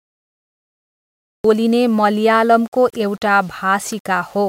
बोलिने मलयालमको एउटा भाषिका हो।